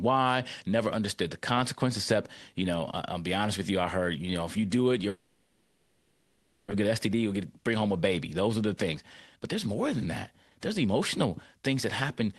why, never understood the consequence, except, you know, I'll be honest with you, I heard, you know, if you do it, your get STD, you'll get bring home a baby. Those are the things. But there's more than that there's emotional things that happen